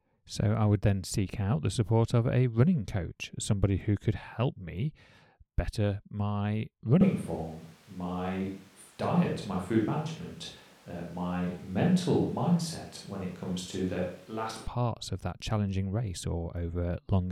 so I would then seek out the support of a running coach, somebody who could help me better my running form, my diet, my food management, uh, my mental mindset when it comes to the last parts of that challenging race or over longer